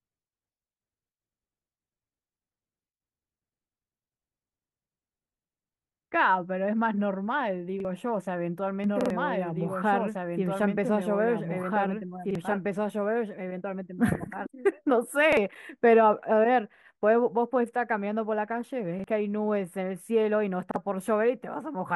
claro, pero es más normal, digo yo, o sea, eventualmente me voy a mojar, si ya empezó a llover, yo- eventualmente me voy a mojar, no sé, pero a, a ver, podés- vos podés estar caminando por la calle, ves que hay nubes en el cielo y no está por llover y te vas a mojar